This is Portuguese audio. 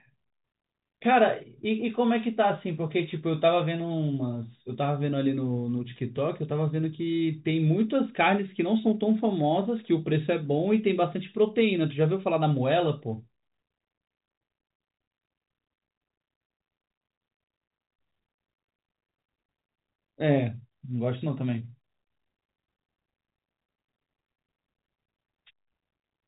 Cara, e, e como é que tá assim? Porque, tipo, eu tava vendo umas. Eu tava vendo ali no, no TikTok, eu tava vendo que tem muitas carnes que não são tão famosas, que o preço é bom e tem bastante proteína. Tu já viu falar da moela, pô? É, não gosto não também.